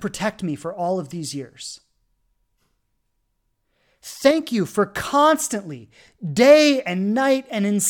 protect me for all of these years. Thank you for constantly, day and night and